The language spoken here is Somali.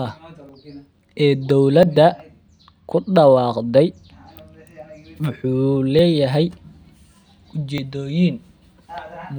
ah ee dolada kudawaqday wuxuu leyahay ujedoyin